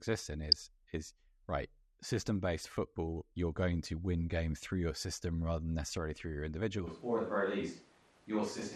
exists in is is right system based football. You're going to win games through your system rather than necessarily through your individuals, or at the very least, your system